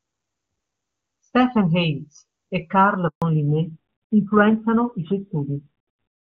Stephen Hales e Carl von Linné influenzano i suoi studi.